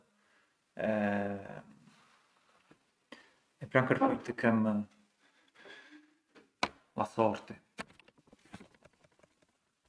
e ka kërkonj të kem la sorti.